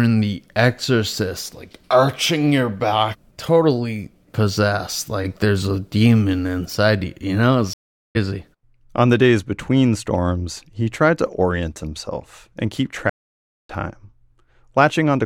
in The Exorcist, like arching your back, totally possessed, like there's a demon inside you. You know, it's crazy. On the days between storms, he tried to orient himself and keep track time, latching onto